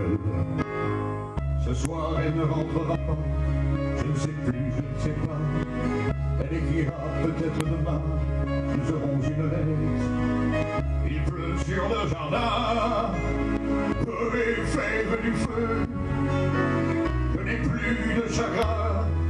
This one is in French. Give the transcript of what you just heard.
Ce soir elle ne rentrera pas, je ne sais plus, je ne sais pas. Elle écrira peut-être demain jardin Les faire du feu Je n'ai plus de chagrin